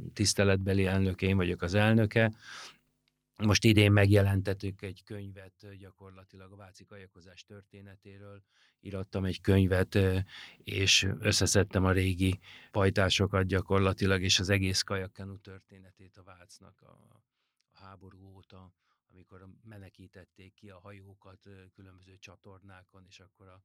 tiszteletbeli elnöke, én vagyok az elnöke, most idén megjelentetük egy könyvet gyakorlatilag a Váci kajakozás történetéről, irattam egy könyvet, és összeszedtem a régi pajtásokat gyakorlatilag, és az egész kajakkenu történetét a Vácnak a, a háború óta, amikor menekítették ki a hajókat különböző csatornákon, és akkor, a,